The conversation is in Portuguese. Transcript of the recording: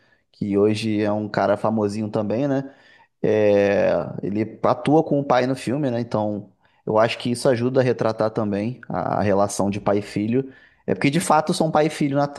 que hoje é um cara famosinho também, né? É, ele atua com o pai no filme, né? Então, eu acho que isso ajuda a retratar também a relação de pai e filho. É porque, de fato, são pai e filho na